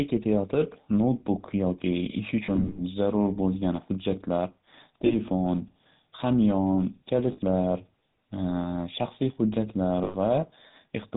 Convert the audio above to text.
ketayotib noutbook yoki ish uchun zarur bo'lgan hujjatlar, telefon, hamyon, kalitlar shaxsiy hujjatlar va